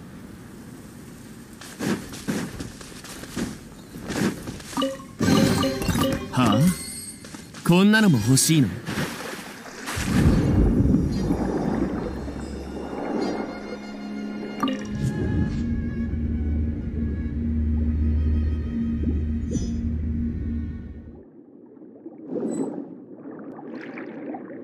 はあこんなのも欲しいの